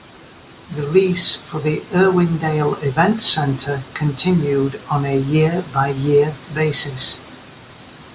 The lease for the Irwindale Event Center continued on a year-by-year basis.